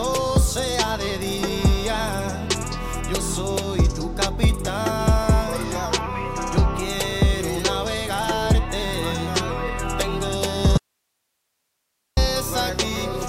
no sea de día soy tu capitán. Yo quiero navegarte. Tengo aquí.